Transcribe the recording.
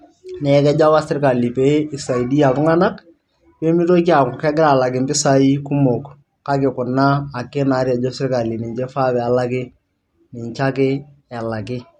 neku kejo apa serikali petum aisiadia iltungan pemitoki aku kegira alak impesai kumok kake kuna ake natejo serikali ninche efaa pelaki ninche ake elaki